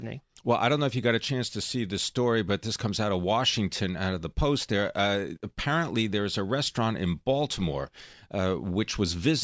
Well, I don't know if you got a chance to see the story, but this comes out of Washington, out of the Post there. Uh, apparently, there's a restaurant in Baltimore uh, which was visited